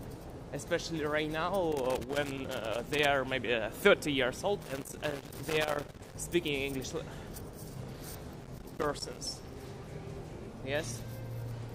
especially right now when they are maybe 30 years old and they are speaking English persons. Yes,